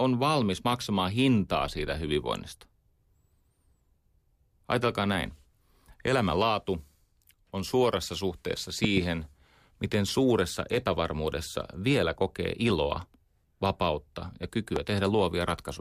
on valmis maksamaan hintaa siitä hyvinvoinnista. Ajatelkaa näin. Elämänlaatu on suorassa suhteessa siihen, miten suuressa epävarmuudessa vielä kokee iloa, vapautta ja kykyä tehdä luovia ratkaisuja.